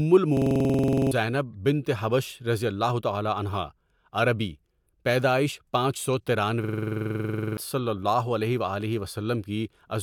ام المؤمنین زینب بنت جحش رَضی اللہُ تعالیٰ عنہا عربی ، پیدائش پانچ سو ترانوے صلی اللہ علیہ و آلہ وسلم کی